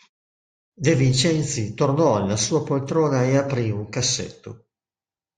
De Vincenzi tornò alla sua poltrona e aprì un cassetto.